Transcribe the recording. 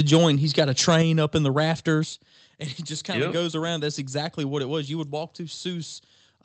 joint he's got a train up in the rafters and it just kind of yep. goes around that's exactly what it was you would walk to Seuss